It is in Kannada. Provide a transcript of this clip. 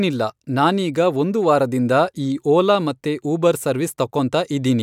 ಏನಿಲ್ಲ ನಾನೀಗ ಒಂದು ವಾರದಿಂದ ಈ ಓಲಾ ಮತ್ತೆ ಊಬರ್ ಸರ್ವಿಸ್ ತಕ್ಕೊಂತ ಇದ್ದೀನಿ